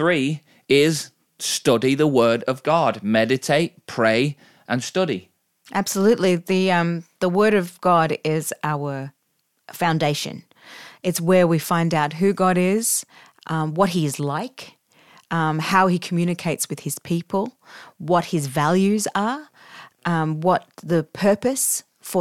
three is study the word of God, meditate, pray, and study. Absolutely. The um, the word of God is our foundation. It's where we find out who God is, um, what He is like, um, how He communicates with His people, what His values are, um, what the purpose for